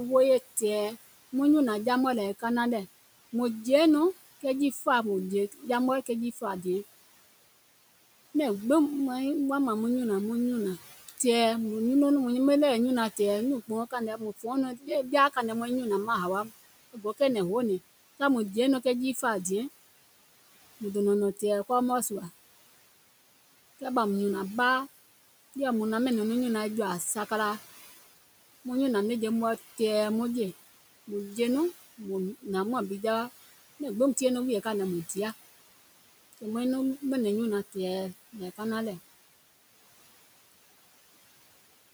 wooyè tɛ̀ɛ̀, muŋ nyùnȧŋ ja mɔ̀ɛ̀ nȧȧŋ kanaŋ lɛ̀, mùŋ jèeiŋ nɔŋ ke jiifȧa mùŋ jè ja mɔ̀ɛ̀ ke jiifȧ diɛŋ, nɛ̀ŋ gbiŋ woȧ mȧȧŋ muŋ nyùnȧŋ muŋ nyùnȧŋ tɛ̀ɛ̀ mùŋ nyime nɔŋ ɗèwè nyùnaŋ tɛ̀ɛ̀ nyuùnkpùnɔɔ̀ŋ kȧìŋ nɛ mùŋ fòouŋ nɔŋ jaȧ kȧìŋ nɛ maiŋ nyùnȧŋ maŋ hȧwa è go kɛ̀ɛ̀nɛ̀ŋ hoònɛ̀ŋ mùŋ jèeiŋ nɔŋ ke jiifȧa diɛŋ mùŋ dònȧŋ nɔ̀ŋ tɛ̀ɛ̀ kɔɔ mɔ̀ɛ̀ sùȧ, kɛɛ ɓȧùm nyùnȧŋ ɓaa, yɛ̀i mùŋ naŋ ɓɛ̀nɛ̀ŋ nɔŋ nyùnaŋ e jɔ̀ȧà sakalaȧ, muŋ nyùnȧŋ nɛ̀ŋje mɔ̀ɛ̀ tɛ̀ɛ̀ muŋ jè, mùŋ jè nɔŋ mùŋ hnȧŋ muȧŋ bi jawa, nɛ̀ŋ gbiŋ tie nɔŋ wùìyè kȧìŋ nɛ mùŋ diȧ, sèè maiŋ nɔŋ ɓɛ̀nɛ̀ŋ nyùnaŋ tɛ̀ɛ̀ nȧȧŋ kanaŋ lɛ̀,